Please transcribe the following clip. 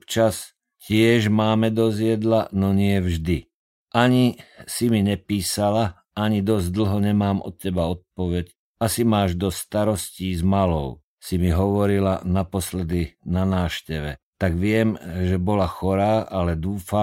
občas tiež máme dosť jedla, no nie vždy. Ani si mi nepísala, ani dosť dlho nemám od teba odpoveď. Asi máš dosť starostí s malou si mi hovorila naposledy na nášteve, tak viem, že bola chorá, ale dúfam,